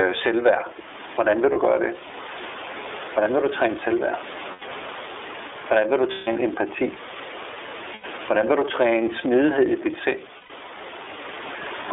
øh, selvværd. Hvordan vil du gøre det? Hvordan vil du træne selvværd? Hvordan vil du træne empati? Hvordan vil du træne smidighed i dit sind?